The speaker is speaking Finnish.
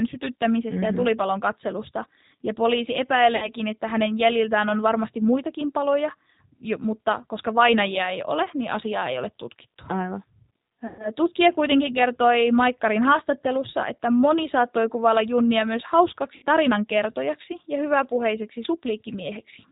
sytyttämisestä mm-hmm. ja mhm. tulipalon katselusta. Ja poliisi epäileekin, että hänen jäljiltään on varmasti muitakin paloja, jo, mutta koska vainajia ei ole, niin asiaa ei ole tutkittu. Aivan. Tutkija kuitenkin kertoi Maikkarin haastattelussa, että moni saattoi kuvailla Junnia myös hauskaksi tarinankertojaksi ja hyväpuheiseksi supliikkimieheksi.